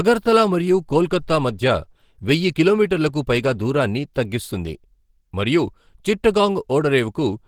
అగర్తలా మరియు కోల్కతా మధ్య వెయ్యి కిలోమీటర్లకు పైగా దూరాన్ని తగ్గిస్తుంది మరియు చిట్టగాంగ్ ఓడరేవుకు